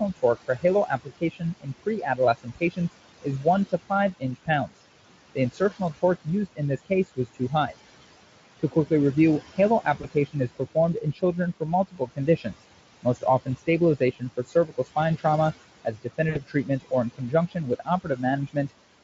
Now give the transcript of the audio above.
torque for halo application in pre-adolescent patients is 1 to 5 inch pounds. The insertional torque used in this case was too high. To quickly review, halo application is performed in children for multiple conditions, most often stabilization for cervical spine trauma as definitive treatment or in conjunction with operative management,